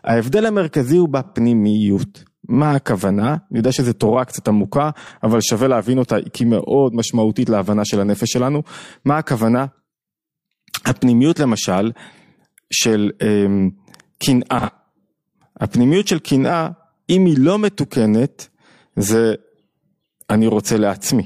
ההבדל המרכזי הוא בפנימיות. מה הכוונה? אני יודע שזו תורה קצת עמוקה, אבל שווה להבין אותה כי היא מאוד משמעותית להבנה של הנפש שלנו. מה הכוונה? הפנימיות למשל של אמ, קנאה. הפנימיות של קנאה, אם היא לא מתוקנת, זה אני רוצה לעצמי.